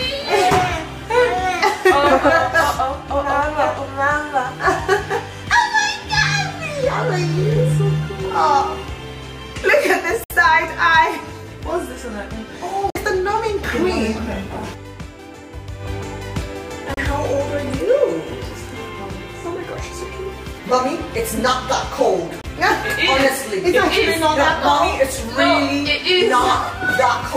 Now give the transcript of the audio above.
Oh, look at this side eye. What's this on oh, It's the numbing cream. And how old are you? Oh Mommy, it's not that cold. It Honestly, it's it actually is. not that cold. Mommy, it's really no, not that